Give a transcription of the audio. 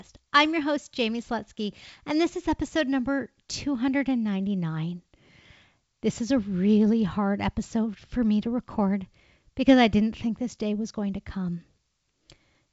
I'm your host, Jaime Slutsky, and this is episode number 299. This is a really hard episode for me to record because I didn't think this day was going to come.